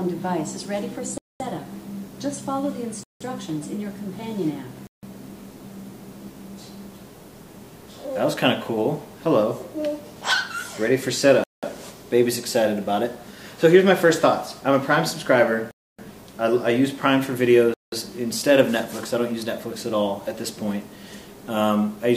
device is ready for setup. Just follow the instructions in your companion app. That was kind of cool. Hello. Ready for setup. Baby's excited about it. So here's my first thoughts. I'm a Prime subscriber. I, I use Prime for videos instead of Netflix. I don't use Netflix at all at this point. Um, I use